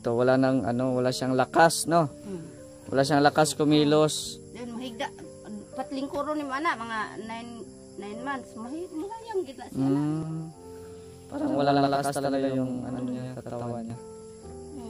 ito, wala nang ano, wala siyang lakas, no? Hmm. Wala siyang lakas kumilos higda patling kuro ni mana mga 9 9 months mahit mulayang gid na siya mm. parang walang lakas talaga yung ano niya katawan niya oh,